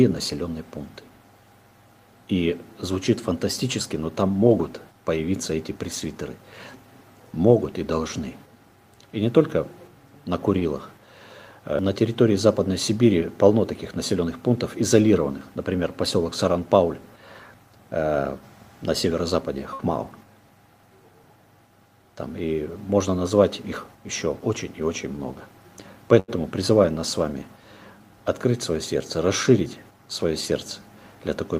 населенные пункты. И звучит фантастически, но там могут появиться эти пресвитеры. Могут и должны. И не только на Курилах. Э, на территории Западной Сибири полно таких населенных пунктов, изолированных. Например, поселок Саран-Пауль э, на северо-западе Хмао. Там и можно назвать их еще очень и очень много. Поэтому призываю нас с вами открыть свое сердце, расширить свое сердце для такой